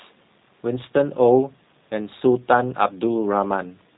Winston Oh and Sultan Abdul Rahman